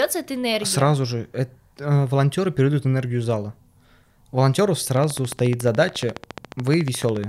эта энергия? Сразу же, это Э, волонтеры передают энергию зала. Волонтеру сразу стоит задача: вы веселые,